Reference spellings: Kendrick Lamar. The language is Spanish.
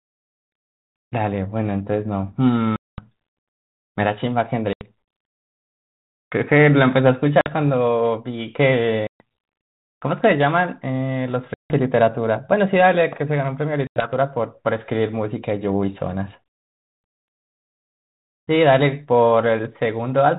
Dale, bueno, entonces no. Hmm, me la chimba Kendrick. Creo que lo empecé a escuchar cuando vi que... ¿Cómo es que se llaman eh, los premios de literatura? Bueno, sí, dale, que se ganó un premio de literatura por, por escribir música y yo, uy, zonas. Sí, dale por el segundo álbum,